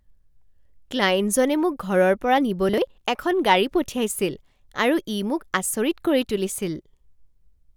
ক্লায়েণ্টজনে মোক ঘৰৰ পৰা নিবলৈ এখন গাড়ী পঠিয়াইছিল আৰু ই মোক আচৰিত কৰি তুলিছিল।